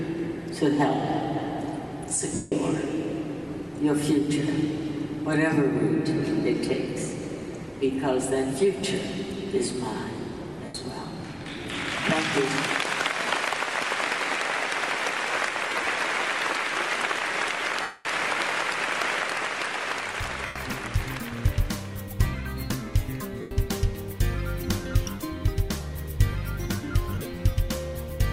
eager to help secure your future, whatever route it takes, because that future is mine as well. Thank you.